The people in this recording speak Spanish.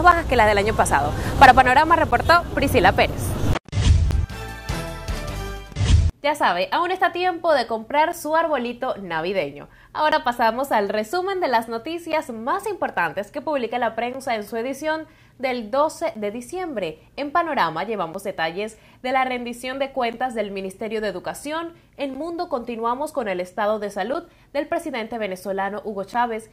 bajas que las del año pasado. Para Panorama reportó Priscila Pérez. Ya sabe, aún está tiempo de comprar su arbolito navideño. Ahora pasamos al resumen de las noticias más importantes que publica la prensa en su edición del 12 de diciembre. En Panorama llevamos detalles de la rendición de cuentas del Ministerio de Educación. En Mundo continuamos con el estado de salud del presidente venezolano Hugo Chávez.